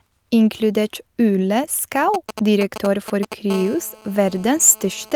inkludert Ole Schou, direktør for Cryos, verdens største